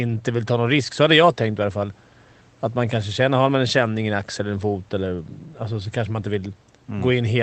inte vill ta någon risk. Så hade jag tänkt i alla fall. Att man kanske känner, har man en känning i en axel eller en fot eller, alltså, så kanske man inte vill mm. gå in